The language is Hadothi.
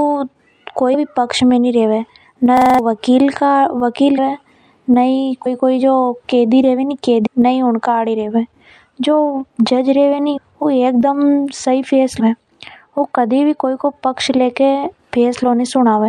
ऊ कोई भी पक्ष में नि रेवे। न ही वकील की रेवे और न ही कैदी की तरफ जज एकदम सही फैसलों वे। कदी भी कोई को पक्ष लेके फैसलों नि सुना वे